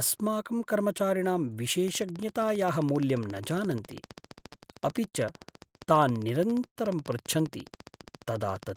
अस्माकं कर्मचारिणां विशेषज्ञतायाः मूल्यं न जानन्ति अपि च तान् निरन्तरं पृच्छन्ति तदा तत्